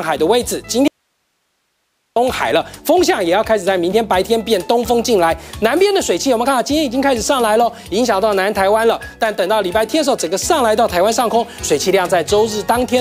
海的位置，今天东海了，风向也要开始在明天白天变东风进来。南边的水汽有没有看到？今天已经开始上来了，影响到南台湾了。但等到礼拜天的时候，整个上来到台湾上空，水汽量在周日当天